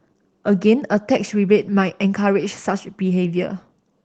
again a tax rebate might encourage such behaviour